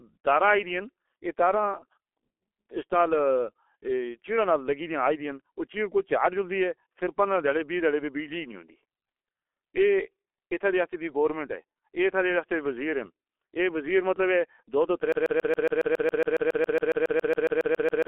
تاراں آئی دِیاں۔ یہ تاراں اِس نالہ چِیرا نالہ لگی دِیاں آئی دِیاں۔ اوہ چِیر کُجھ چاٹ جُدی، پھر پندرہ گھنٹے بعد بجلی نی ہوندی۔ اے اِتھے اِتھی گورنمنٹ ہے۔ اِتھے اے راستے وزیر ہیں۔ اے وزیر مطلب ہے۔ دو تین تے